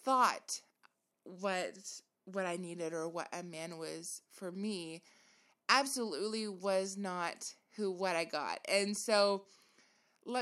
thought what what I needed or what a man was for me absolutely was not who what I got. And so let